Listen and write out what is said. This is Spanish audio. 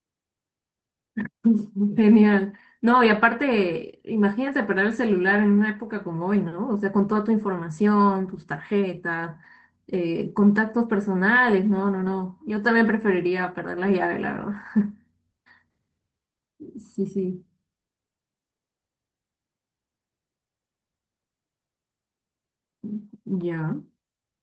Genial. No, y aparte, imagínate perder el celular en una época como hoy, ¿no? O sea, con toda tu información, tus tarjetas, eh, contactos personales, no, no, no. Yo también preferiría perder las llaves, la verdad. Sí, sí, ya.